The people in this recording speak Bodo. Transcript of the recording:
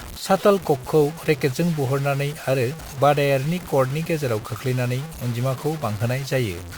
शाटोलक'कखौ रेकेटजों बुहरनानै आरो बादायारिनि क'र्टनि गेजेराव खोख्लैनानै अनजिमाखौ बांहोनाय जायो।